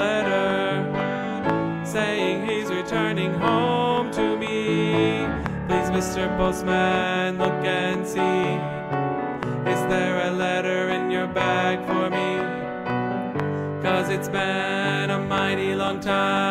letter saying he's returning home to me. Please, Mr. Postman, look at bag for me. Cause it's been a mighty long